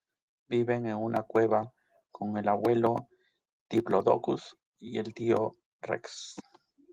Viven en una cueva con el abuelo Diplodocus y el tío Rex.